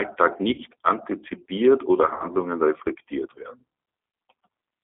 Alltag nicht antizipiert oder Handlungen reflektiert werden.